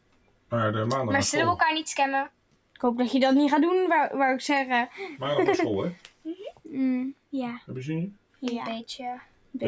Maar, de maandag maar zullen we elkaar niet scammen? Ik hoop dat je dat niet gaat doen, wou, ik zeggen. Maar op school, hè? Mhm. Mm, ja. Heb je zin in? Ja. Beetje.